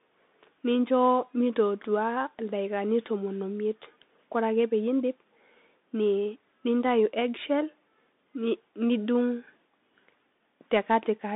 ,nincho mitootua ildaikani tomon omiet , ore ake pindip , nintayu eggshell nidung tekatikati